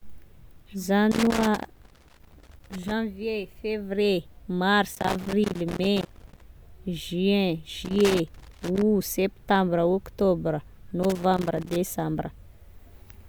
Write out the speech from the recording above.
Zanoa janvier, fevrier, mars, avril, mai, juin, juillet, août, septambre, oktôbre, novambr, desambra